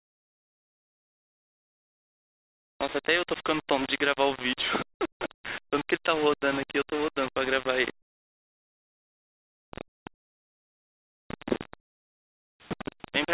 Nossa, até eu tô ficando tonto de gravar o vídeo. Tanto que ele tá rodando aqui, eu tô rodando pra gravar ele. Vem pra